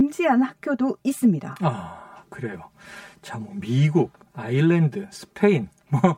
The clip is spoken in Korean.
금지한 학교도 있습니다. 아, 그래요. 자, 뭐 미국, 아일랜드, 스페인, 뭐